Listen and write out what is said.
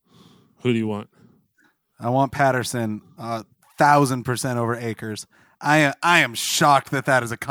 Who do you want? I want Patterson a uh, thousand percent over Akers. I I am shocked that that is a